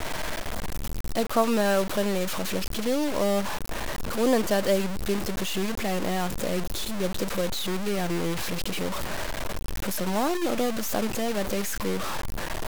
Jeg kommer opprinnelig fra Flekkefjord, og grunnen til at jeg begynte på sjukepleien, er at jeg jobbet på et sjukehjem i Flekkefjord på sommeren, og da bestemte jeg at jeg skulle